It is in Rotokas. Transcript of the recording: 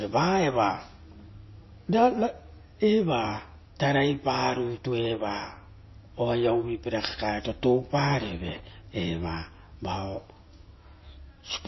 va era tarai pa nitu eva oaia uvupaira kakaeto toupareve, vao